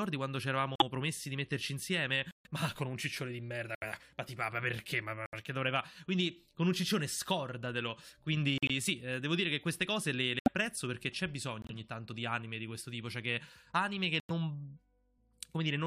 ricordi quando ci eravamo promessi di metterci insieme? Ma con un ciccione di merda, guarda, ma ti papa perché? Ma, ma perché dovrei fare? Quindi con un ciccione scordatelo. Quindi sì, eh, devo dire che queste cose le, le apprezzo perché c'è bisogno ogni tanto di anime di questo tipo, cioè che anime che non come dire, non,